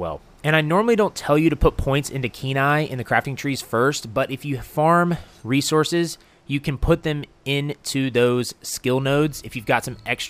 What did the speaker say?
well. And I normally don't tell you to put points into Keen Eye in the crafting trees first, but if you farm resources, you can put them into those skill nodes if you've got some extra